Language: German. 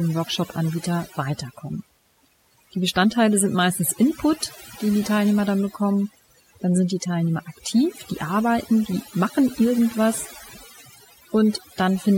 dem Workshop-Anbieter weiterkommen. Die Bestandteile sind meistens Input, den die Teilnehmer dann bekommen. Dann sind die Teilnehmer aktiv, die arbeiten, die machen irgendwas und dann findet